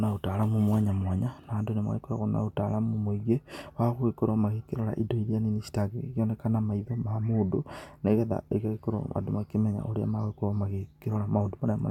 na ũtaramu mwanya mwanya, na andũ nĩ magĩkoragwo na ũtaramu mũingĩ wa gũgĩkorwo magĩkĩrora indo iria nini citangĩoneka na maitho ma mũndũ, nĩgetha igagĩkorwo andũ magĩkĩmenya ũrĩa magĩkĩrora maũndũ marĩa